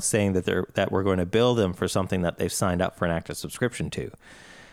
saying that they're that we're going to bill them for something that they've signed up for an active subscription to.